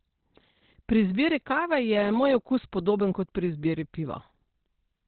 Pri izbiri kave je moj okus podoben kot pri izbiri piva.